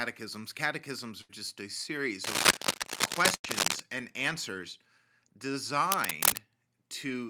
catechisms? Catechisms are just a series of questions and answers designed to